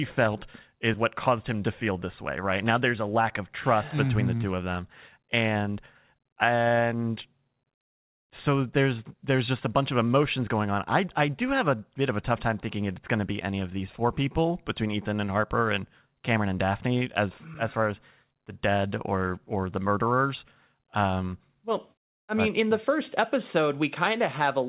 felt is what caused him to feel this way, right? Now there's a lack of trust between the mm-hmm. two of them. And and so there's there's just a bunch of emotions going on. I I do have a bit of a tough time thinking it's going to be any of these four people between Ethan and Harper and Cameron and Daphne as as far as the dead or or the murderers. Um, well, I mean, in the first episode, we kind of have a